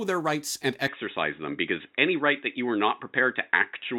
their rights and exercise them because any right that you are not prepared to actually